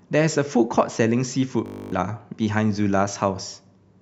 there is a food court selling seafood Paella behind Zula's house